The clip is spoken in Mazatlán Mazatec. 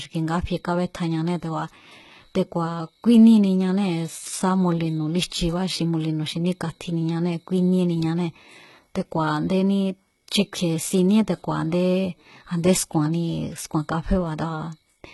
xi ki nga kafie kábetjañané te̱ku̱a̱, te̱ku̱a̱ kúíníeniñanée̱ sá molino̱ lijchiba xi molino̱ xi níkatjiniñanée̱ ku̱i̱níéniñanée̱ te̱ku̱a̱ a̱ndéní xi kju̱i̱e̱ si̱níé te̱ku̱a̱ a̱ndé a̱nde sku̱a̱nni sku̱a̱n kaféba̱ te̱ku̱a̱